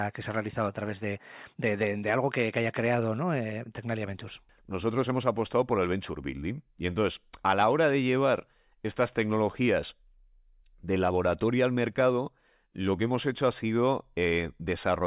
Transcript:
ha, que se ha realizado a través de, algo que, haya creado ¿no? Eh, Tecnalia Ventures? Nosotros hemos apostado por el venture building y entonces a la hora de llevar estas tecnologías de laboratorio al mercado, lo que hemos hecho ha sido eh, desarrollar